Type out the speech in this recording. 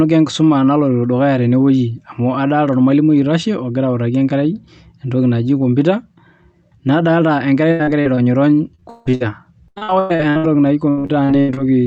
kenkisuma naloito dukuya tenewueji amu adolta ormalimui oitasho ogira autaki enkerai emtoki naji komputa nadolta enkerai nagita aironyirony komputa na ore enatoki naji komputa na entoki